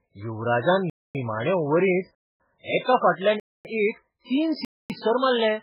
युवराजान निमाणे ओव्हरींत एका फाटल्यान एक तीन सिक्सर मारले